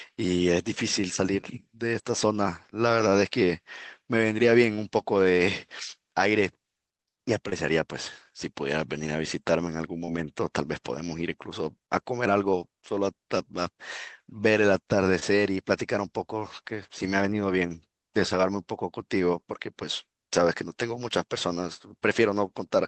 y es difícil salir de esta zona. La verdad es que me vendría bien un poco de aire y apreciaría, pues, si pudieras venir a visitarme en algún momento, tal vez podemos ir incluso a comer algo, solo a, ta- a ver el atardecer y platicar un poco, que sí me ha venido bien desahogarme un poco contigo, porque pues sabes que no tengo muchas personas, prefiero no contarle